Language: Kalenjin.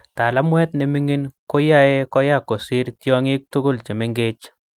talaamweet neming�iin ko yaee koya kosiir tyong�iik tukul chemenkeech